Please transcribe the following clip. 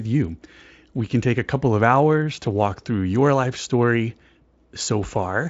you. We can take a couple of hours to walk through your life story so far,